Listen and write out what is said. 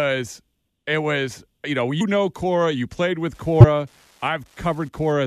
because it was you know you know Cora, you played with Cora. I've covered Cora